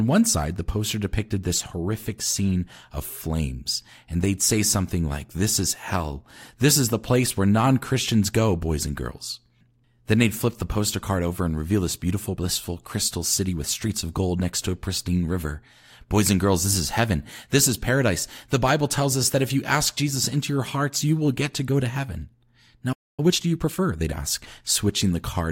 one side, the poster depicted this horrific scene of flames, and they'd say something like, This is hell. This is the place where non Christians go, boys and girls. Then they'd flip the poster card over and reveal this beautiful, blissful crystal city with streets of gold next to a pristine river. Boys and girls, this is heaven. This is paradise. The Bible tells us that if you ask Jesus into your hearts, you will get to go to heaven. Now, which do you prefer? They'd ask, switching the card